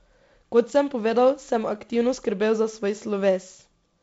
Kot sem povedal, sem aktivno skrbel za svoj sloves.